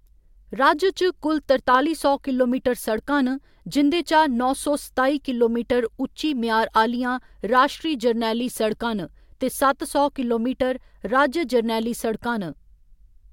राज्य च कुल तरताली सौ किलोमीटर सड़कां न जिं'दे चा नौ सौ सताई किलोमीटर उच्ची म्यार आह्‌‌‌लियां राश्ट्री जरनैली सड़कां न ते सत्त सौ किलोमीटर राज्य जरनैली सड़कां न।